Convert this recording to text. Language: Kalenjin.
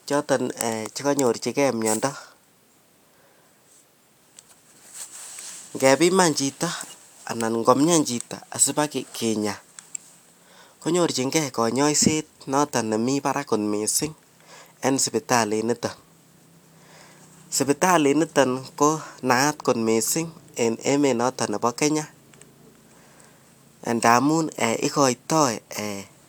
choton cheganyorchigee myondo, ngebiman chiton anan komyaan chito asibakinya konyorchingee konyoiseet notn nemii baraak mising en sipitaliit noton, sipitaliit noton ko naat mising en emet noton nebo kenya ndamuun igoitoo eeh